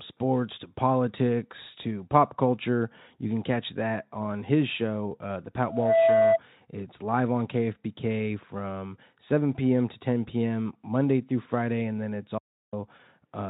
sports to politics to pop culture, you can catch that on his show, uh, The Pat Walsh Show. It's live on KFBK from 7 p.m. to 10 p.m., Monday through Friday, and then it's also.